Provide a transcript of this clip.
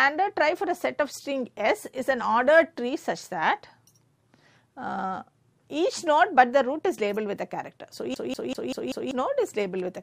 standard trie for a set of string S is an ordered tree such that each node but the root is labeled with a character. So, each node is labeled with a